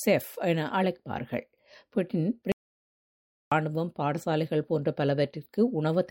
என அழைப்பார்கள் புட்டின் இராணுவம் பாடசாலைகள் போன்ற பலவற்றிற்கு உணவு